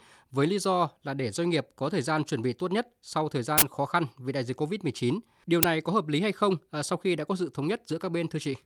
với lý do là để doanh nghiệp có thời gian chuẩn bị tốt nhất sau thời gian khó khăn vì đại dịch Covid-19. Điều này có hợp lý hay không à, sau khi đã có sự thống nhất giữa các bên thưa chị?